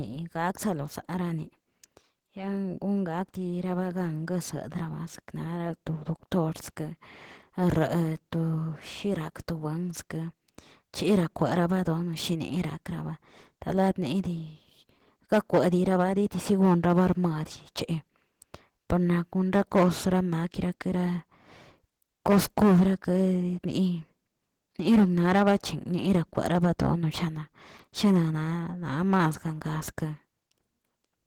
gaksalosarani, yan gongati rabagan gosadran seknara to doctorske arree to sherakto wanske, chera kwarabadono sheneiraba nerakraba adneydi gakwadi diribaniti segur gaban rmadicheꞌ, paran konra koksna makri krakara koskobrakeni niron bana mechen yirakwana badono shana shenana gamas gangaskə.